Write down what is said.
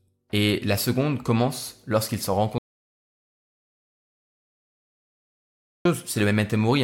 et la seconde commence lorsqu'il se rend compte chose, c'est le même Entemori,